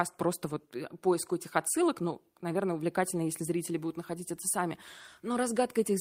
просто вот э, поиску этих отсылок. Но, наверное, увлекательно, если зрители будут находить это сами. Но разгадка этих